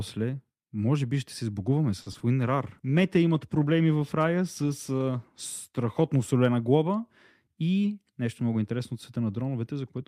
може би ще се сбогуваме с WinRAR. Мета имат проблеми в рая с а, страхотно солена глоба и нещо много интересно от света на дроновете, за което